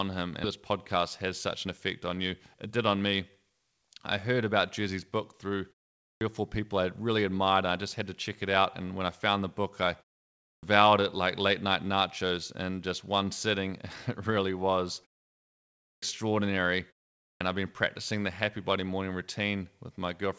him. And this podcast has such an effect on you. It did on me. I heard about Jerzy's book through or four people I really admired. I just had to check it out, and when I found the book, I devoured it like late night nachos in just one sitting. It really was extraordinary. And I've been practicing the happy body morning routine with my girlfriend